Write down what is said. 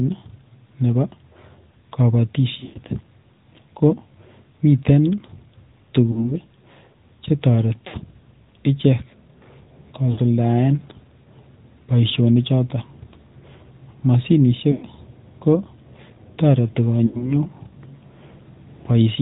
nebo kobotishet ko miten tukuk chetoreti ichek kosuldaen boishoni choton, moshinishek kotoreti konyumnyum boishet